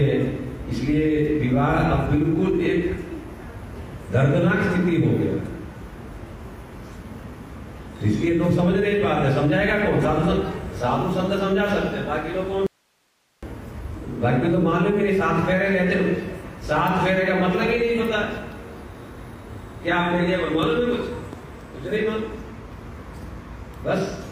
हैं इसलिए विवाह अब बिल्कुल एक दर्दनाक स्थिति हो गया तो इसलिए लोग समझ नहीं पाते समझाएगा कौन साधु साधु संत समझा सकते हैं बाकी लोग कौन भाई में तो मालूम ही नहीं सात फेरे रहते हो सात फेरे का मतलब ही नहीं पता क्या आप मेरे मालूम ही कुछ कुछ नहीं मालूम बस